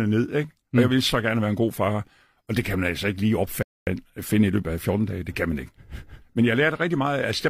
ned, ikke? Og mm. jeg ville så gerne være en god far. Og det kan man altså ikke lige opfinde i løbet af 14 dage. Det kan man ikke. Men jeg lærte rigtig meget, altså dem